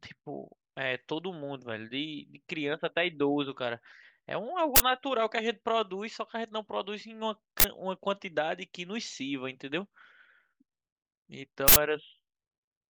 tipo, é, todo mundo, velho. De, de criança até idoso, cara. É um algo natural que a gente produz, só que a gente não produz em uma, can- uma quantidade que nos sirva, entendeu? Então era